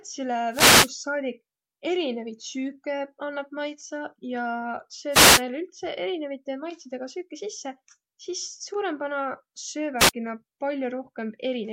latsilõ väikust saadik erinevit süüke annat maitsaq ja söödät näile üldse erinevide maitsidõga süüke sisse, sis suurõmbana sööväki nä pall'o rohkõmb